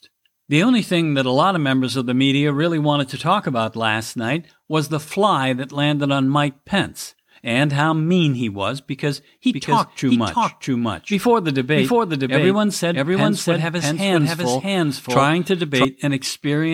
The only thing that a lot of members of the media really wanted to talk about last night was the fly that landed on Mike Pence and how mean he was because he talked too much. Before the debate, everyone said Pence would have his hands full trying to debate an experienced